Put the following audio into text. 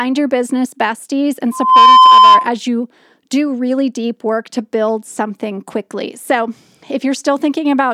your business besties, and support each other as you do really deep work to build something quickly. So, if you're still thinking about